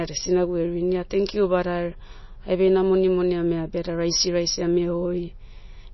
da sinagu ring ia tenkiu badaere. Aibe ina monimoni ame abia da raisi raisi ame hoi,